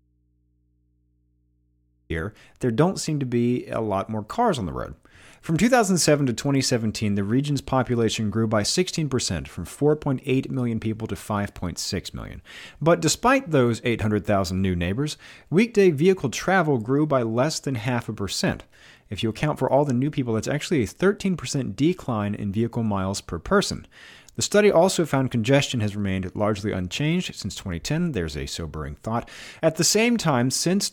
here, there don't seem to be a lot more cars on the road. From 2007 to 2017, the region's population grew by 16%, from 4.8 million people to 5.6 million. But despite those 800,000 new neighbors, weekday vehicle travel grew by less than half a percent. If you account for all the new people, that's actually a 13% decline in vehicle miles per person. The study also found congestion has remained largely unchanged since 2010. There's a sobering thought. At the same time, since